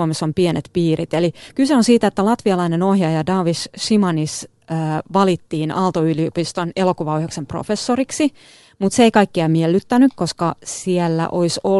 Suomessa on pienet piirit. Eli kyse on siitä, että latvialainen ohjaaja Davis Simanis valittiin Aalto-yliopiston elokuvaohjauksen professoriksi. Mutta se ei kaikkia miellyttänyt, koska siellä olisi